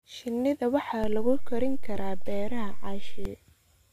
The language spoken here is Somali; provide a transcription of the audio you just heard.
Shinnida waxaa lagu korin karaa beeraha cashew.